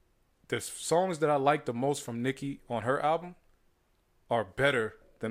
the songs that I like the most from Nicki on her album are better than